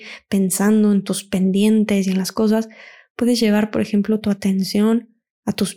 pensando en tus pendientes y en las cosas, puedes llevar, por ejemplo, tu atención a tus